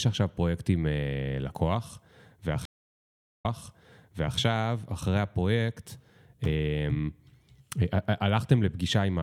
עכשיו פרויקט עם אה, לקוח, ועכשיו, אחרי הפרויקט, אה, אה, הלכתם לפגישה עם